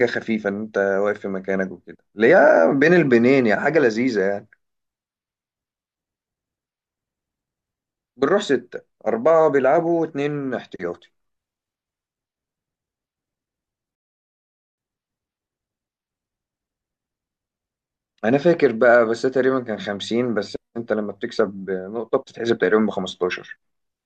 خفيفة إن أنت واقف في مكانك وكده اللي هي بين البنين يعني حاجة لذيذة يعني بنروح ستة أربعة بيلعبوا واتنين احتياطي أنا فاكر بقى بس ده تقريبا كان خمسين بس أنت لما بتكسب نقطة بتتحسب تقريبا بخمستاشر